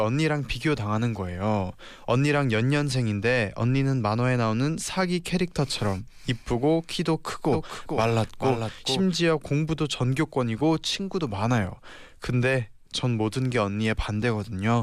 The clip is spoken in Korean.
언니랑 비교 당하는 거예요. 언니랑 연년생인데 언니는 만화에 나오는 사기 캐릭터처럼 이쁘고 키도 크고 말랐고 심지어 공부도 전교권이고 친구도 많아요. 근데 전 모든 게 언니의 반대거든요.